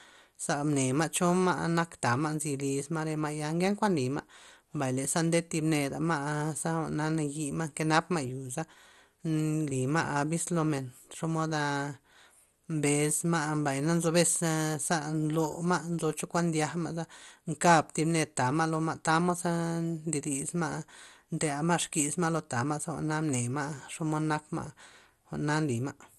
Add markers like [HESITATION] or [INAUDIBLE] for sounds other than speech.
zene ma' cho ma' nak tama' nzi lis ma' re ma'ya ken kun nly'ma, mbay le za nde thib neda' ma' za jwa'na nayi ma' nke nap ma' yo' za nly ma' abis lo men xomod mbes ma' mbay na nzo bes [HESITATION] za nlo ma' nzo chokuan ndyak ma'za nkab thib ned ta ma' lo ma' tamod za ndo disma' nte'a ma' xkisma' lo tama' jwa'naza mne ma' xomod nak ma' jwa'na nly ma'.